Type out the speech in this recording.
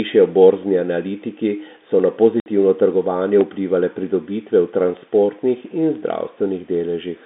pišejo borzni analitiki, so na pozitivno trgovanje vplivale pridobitve v transportnih in zdravstvenih deležih.